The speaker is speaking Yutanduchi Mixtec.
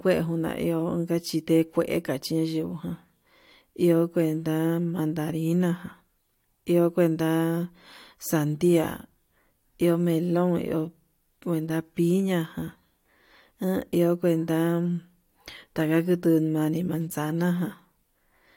njuna iho unkachi te kue kachí he yuján iho kuenta mantarina iho kuenta sandia, iho melón iho kuenta piña ján iho kuenta taka nani manzana